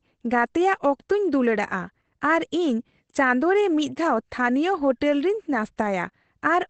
ᱜᱟᱛᱮᱭᱟ ᱚᱠᱛᱚᱧ ᱫᱩᱞᱟᱹᱲᱟᱜᱼᱟ ᱟᱨ ᱤᱧ ᱪᱟᱸᱫᱳ ᱨᱮ ᱢᱤᱫᱼᱫᱷᱟᱣ ᱛᱷᱟᱹᱱᱤᱭᱚ ᱦᱳᱴᱮᱞ ᱨᱤᱧ ᱱᱟᱥᱛᱟᱭᱟ ᱟᱨ